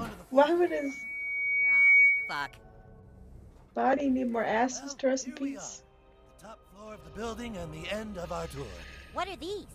on to the. Why would his oh, fuck body need more asses well, to rest in peace? The top floor of the building and the end of our tour. What are these?